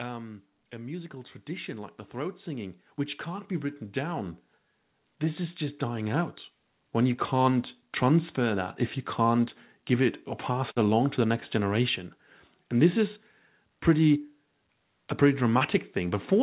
um, a musical tradition like the throat singing, which can't be written down, this is just dying out. When you can't transfer that, if you can't give it or pass it along to the next generation. And this is pretty a pretty dramatic thing. But